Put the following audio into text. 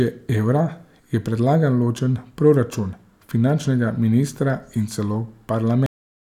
evra je predlagal ločen proračun, finančnega ministra in celo parlament.